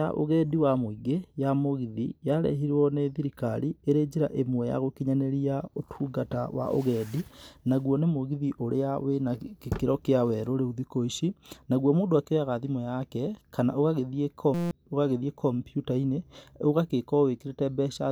ya ũgendi wa mwĩingĩ, ya mũgithi, yarehirwo nĩ thirikari, ĩrĩ njĩra ĩmwe ya gũkinyanĩria ũtungata wa ũgendi, nagwo nĩ mũgithi ũrĩa wĩ nagĩkĩro kĩa werũ rĩu thikũ ici, nagwo mũndũ akĩoyaga thimũ yake, kana ũgagĩthiĩ kompu ũgagĩthiĩ komputa-inĩ, ũgagĩkorwo wĩkĩrĩte mbeca